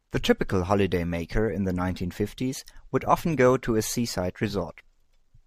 The typical holidaymaker in the nineteen-fifties would often go to a seaside resort